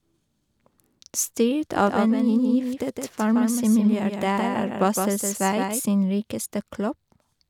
Styrt av en inngiftet farmasimilliardær er Basel Sveits sin rikeste klubb.